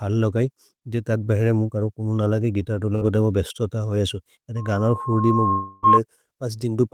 फल् लगै। जे तत् बहेरे मुक् अरो कुनु नहि लगै, गितर् तु लगद मो बेस्तत होयसो। कर्ने गन खुर् दि मो फुले पाँच दिन् तु